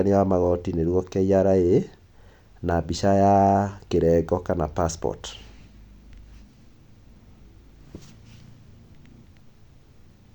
rwa magooti nĩruo KRA, na mbica ya kĩrengo kana Passport.